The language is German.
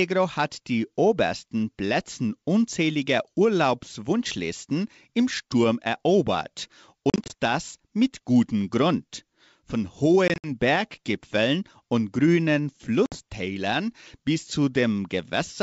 hat die obersten Plätzen unzähliger Urlaubswunschlisten im Sturm erobert. Und das mit gutem Grund von hohen Berggipfeln und grünen Flusstälern bis zu dem Gewässer,